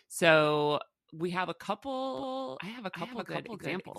So we have a couple I have a couple good examples